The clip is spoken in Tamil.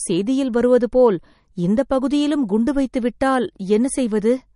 செய்தியில் வருவதுபோல், இந்த பகுதியிலும் குண்டு வைத்துவிட்டால் என்ன செய்வது